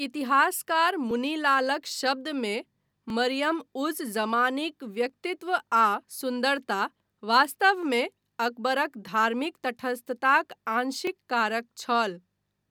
इतिहासकार मुनि लालक शब्दमे 'मरियम उज जमानीक व्यक्तित्व आ सुन्दरता वास्तवमे अकबरक धार्मिक तटस्थताक आंशिक कारक छल।'